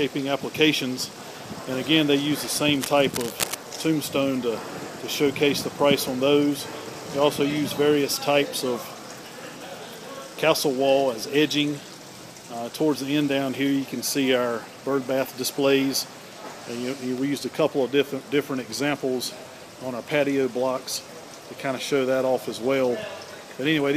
applications. And again, they use the same type of tombstone to, to showcase the price on those. They also use various types of castle wall as edging uh, towards the end down here, you can see our bird bath displays. Uh, you, you, we used a couple of different, different examples on our patio blocks to kind of show that off as well. But anyway,